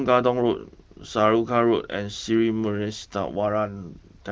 Katong Road Saraca Road and Sri